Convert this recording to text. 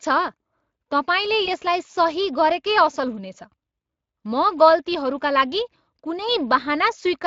छ, तपाईँले यसलाई सही गरेकै असल हुनेछ। म गल्तीहरूका लागि कुनै बहाना स्वीकार